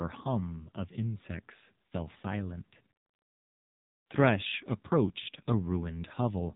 hum of insects fell silent. Thresh approached a ruined hovel.